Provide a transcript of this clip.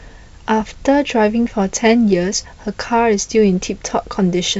after driving for ten years her car is still in tiptop condition